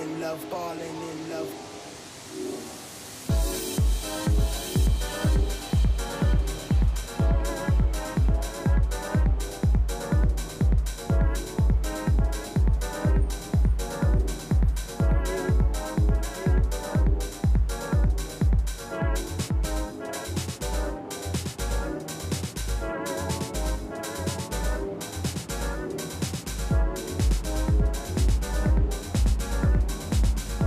Falling in love.